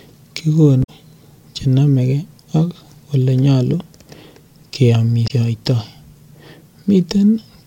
chekikonu chenome kee ak elenyolu keyomishotoi miten